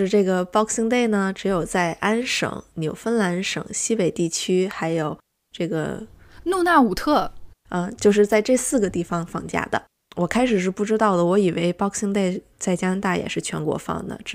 是这个 Boxing Day 呢，只有在安省、纽芬兰省西北地区，还有这个努纳武特，嗯，就是在这四个地方放假的。我开始是不知道的，我以为 Boxing Day 在加拿大也是全国放的。直